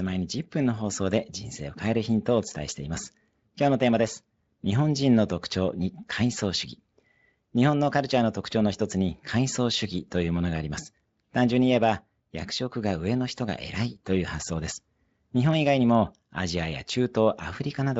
毎日1分の放送で人生を変えるヒントをお伝えしています。今日のテーマです。日本人の特徴に階層主義。日本のカルチャーの特徴の一つに階層主義というものがあります。単純に言えば、役職が上の人が偉いという発想です。日本以外にもアジアや中東、アフリカなど